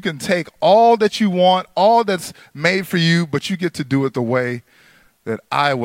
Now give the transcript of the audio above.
can take all that you want, all that's made for you, but you get to do it the way that I would